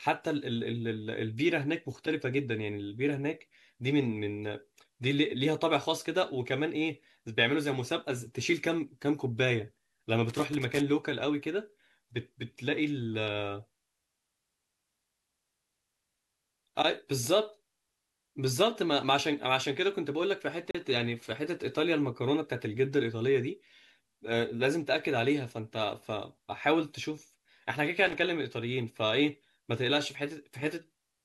حتى ال ال ال ال البيرة هناك مختلفة جدا يعني البيرة هناك دي من من دي لي- ليها طابع خاص كده وكمان ايه بيعملوا زي مسابقة ز- تشيل كام كام كوباية لما بتروح لمكان لوكال قوي كده بت- بتلاقي ال آه، بالظبط بالظبط ما ما عشان ما عشان كده كنت بقول لك في حته يعني في حته ايطاليا المكرونه بتاعت الجده الايطاليه دي آه، لازم تاكد عليها فانت فحاول تشوف احنا كده كده هنتكلم الايطاليين فايه ما تقلقش في حته في حته